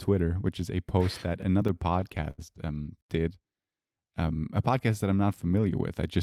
Twitter, which is a post that another podcast um, did. Um, a podcast that I'm not familiar with. I